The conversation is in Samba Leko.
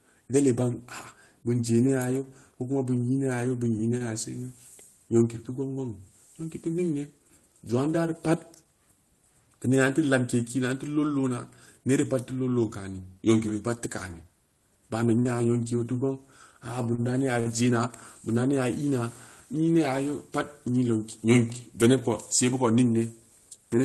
na lee ban haa bin je nengna yoo, ogu bin i nengna yoo bin i nengna se, nyonki teu gongneu? Nyonki teu ningni, zongnna n daa reu pad, keu nema nteu lamke kiina n lod loona, neree pad teu lod kaani, nyonki reu pad teu lod kaani, nyonki reu pad teu lod kaani, nyonki reu pad teu kaani, bamɓe nengna nyanbi oo tu gong aa bin da nengua jeena, bin da nengna i, na, n i, nengna yoo pad yilu vened ko se’ bu ko mingne veneɓ